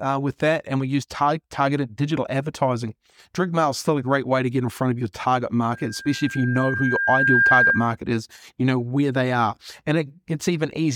uh, with that, and we use targeted digital advertising. Direct mail is still a great way to get in front of your target market, especially if you know who your ideal target market is, you know where they are, and it, it's even easier